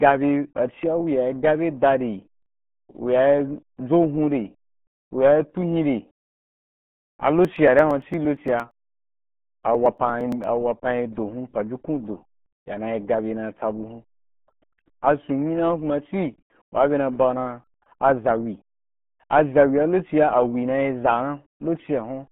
da bi wa ci ya bye da bye da ri wa’i dʒo vu re wa ri tu hin rea lokoci wa in wa huan ci lokoci wa a wapan i, a wapan rî do hun, a pajukun ri do ya na da bi na tsa bu hun. Asun ayi na kuma cî wa bye na yi ba’u dan a zawi, a zauri a a lokoci’a a wi na yi za’a lokoci’a